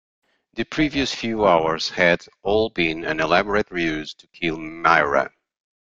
The previous few hours had all been an elaborate ruse to kill Myra.